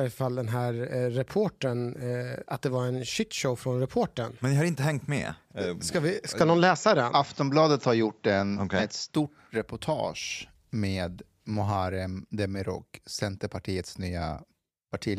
ifall den här eh, reporten eh, att det var en shitshow från reporten. Men jag har inte hängt med. Ska, vi, ska någon läsa den? Aftonbladet har gjort en, okay. ett stort reportage med Muharrem Demirok, Centerpartiets nya